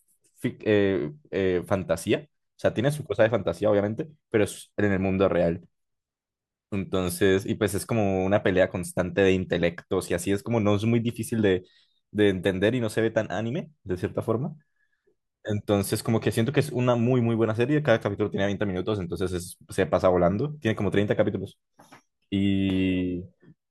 fic- eh, eh, fantasía, o sea, tiene su cosa de fantasía, obviamente, pero es en el mundo real. Entonces, y pues es como una pelea constante de intelectos y así es como no es muy difícil de, de entender y no se ve tan anime, de cierta forma. Entonces, como que siento que es una muy, muy buena serie. Cada capítulo tiene 20 minutos, entonces es- se pasa volando. Tiene como 30 capítulos. Y,